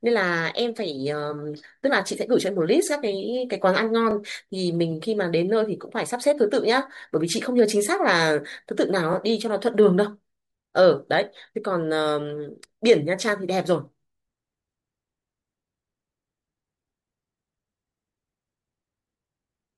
nên là em phải ờ, tức là chị sẽ gửi cho em một list các cái cái quán ăn ngon thì mình khi mà đến nơi thì cũng phải sắp xếp thứ tự nhá bởi vì chị không nhớ chính xác là thứ tự nào đi cho nó thuận đường đâu ờ đấy thế còn ờ, biển Nha Trang thì đẹp rồi